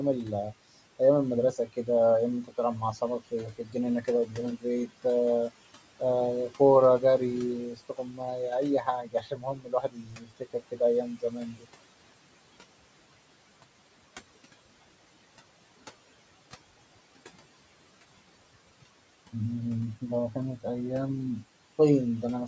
ال- أيام المدرسة كده أيام أنت بتلعب مع أصحابك في في الجنينة كده قدام البيت آه، آه، كورة جري استقماية أي حاجة المهم الواحد يفتكر كده أيام زمان دي مم، ده كانت أيام طين ده أنا مش